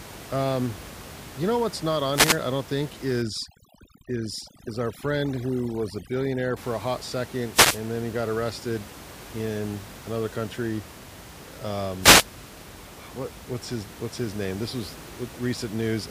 Um, you know what's not on here? I don't think is is is our friend who was a billionaire for a hot second and then he got arrested in another country. Um, what what's his what's his name? This was recent news. Uh,